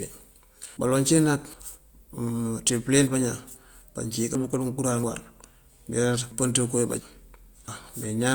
wí. Baloŋ cínak ţí pëleenţ bañaan bancí bukal ngëkuráar ngëwar mbeeraţ bëpën ţí kowí bací waw. Me ñaan